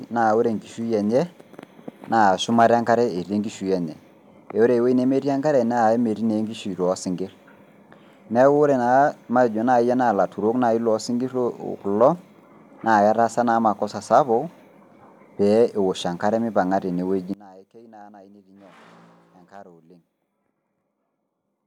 naa ore enkishui enye naa shumata enakare , naa ore ewuiei nemetii enkare naa emetii naa enkishui toosinkir. Niaku ore naa , matejo naji naa ilaturok loo sinkir kulo naa ketaasa naa makosa sapuk pee eosh enkare mipanga tene wueji naa keyieu naa netii naji nyoo , enkare oleng.